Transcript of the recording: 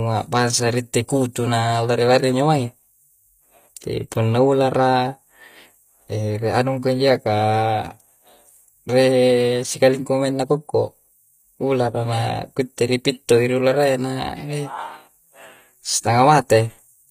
pase ri'te kuttu na lare-lare injo mae. pounalara anu kunjiaka re sikalingkong ena'koko, ularra ma ku'te ri pi'te iluralae na stanga mate.